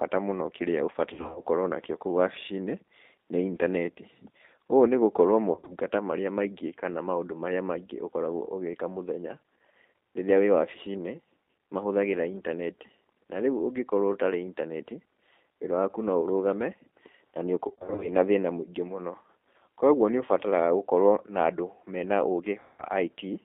abata mũno ũbataraga gũkorwo nakĩo kũu wabici-inĩ nĩ intaneti, ũũ nĩ gũkorwo motungata marĩa maingĩ kana maũndũ marĩa maingĩ ũkoragwo ũgĩĩka mũthenya rĩrĩa wĩ wabici-inĩ nĩ mahũthagĩra intaneti, na rĩu ũngĩkorwo ũtarĩ intaneti, wĩra waku no ũrũgame, na nĩ ũgũkorwo wĩ na thĩna mũingĩ mũno. Koguo nĩ ũbataraga gũkorwo na andũ mena ũgĩ IT,